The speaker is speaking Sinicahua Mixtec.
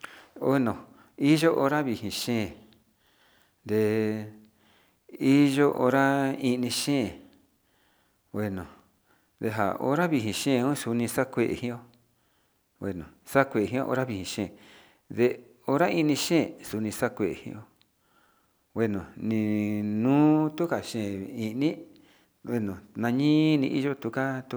bueno injo hora vini xhe'e nde iyo honra vixhi xhe'e bueno ndeja hora vinji xhe'e oxuni xakuexhio, bueno xakuexo hora vinjixhe nde hora vinji xhe'e unixakuejio, bueno ni nuu kuka xhe bueno nani kuka